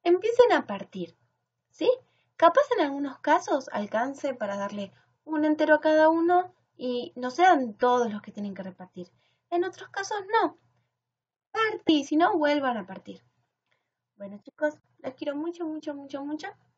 empiecen a partir, ¿sí? Capaz en algunos casos alcance para darle un entero a cada uno y no sean todos los que tienen que repartir. En otros casos no. Partan así y si no, vuelvan a partir. Bueno chicos, los quiero mucho, mucho, mucho, mucho.